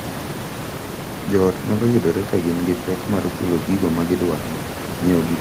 Jo ot nyalo yudore ka gin gi pek mar chulo gigo ma gidwaro, nyiewo gik